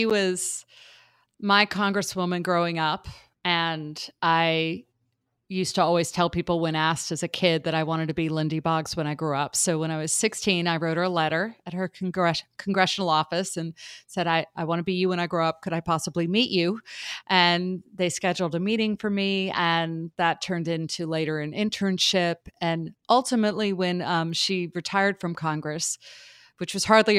was my congresswoman growing up, and I used to always tell people when asked as a kid that I wanted to be Lindy Boggs when I grew up. So when I was 16, I wrote her a letter at her congressional office and said, I, I want to be you when I grow up. Could I possibly meet you? And they scheduled a meeting for me. And that turned into later an internship. And ultimately, when um, she retired from Congress, which was hardly